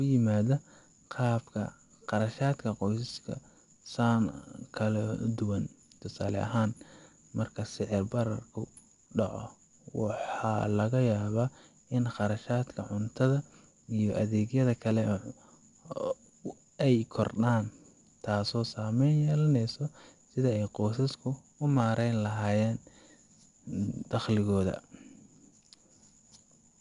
yimid qaababka kharashka qoysaska sanado kala duwan. Tusaale ahaan, marka sicir bararku dhaco, waxaa laga yaabaa in kharashaadka cuntada iyo adeegyada kale ay kordhaan, taasoo saameyn ku yeelanaysa sida qoysaska u maareeyn lahayen dakhligoda.